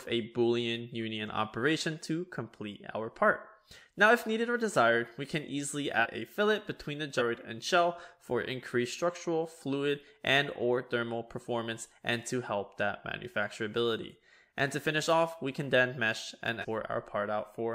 a Boolean union operation to complete our part. Now if needed or desired, we can easily add a fillet between the gyroid and shell for increased structural, fluid, and or thermal performance and to help that manufacturability. And to finish off, we can then mesh and export our part out for